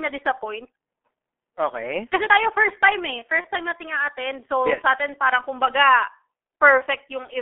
na-disappoint. Okay. Kasi tayo first time eh. First time nating a-attend. So yes. sa atin parang kumbaga perfect yung